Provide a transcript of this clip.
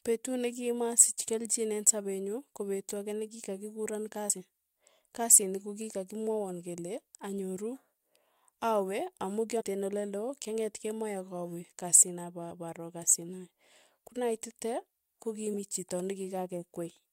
Petut nikimasich kelchin eng' sapenyu ko petuu ake nikikakikuron kasi, kasi ni kokikakimwawon kele anyoru, awe amu kyang'eten oleloo, kyang'et kemboi ak awe kasii no pa aparo kasii noe, konaitite, kokimii chito nekikakekwei,